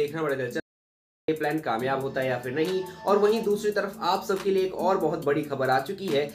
देखना बड़ा दिलचस्प ये प्लान कामयाब होता है या फिर नहीं और वहीं दूसरी तरफ आप सबके लिए एक और बहुत बड़ी खबर आ चुकी है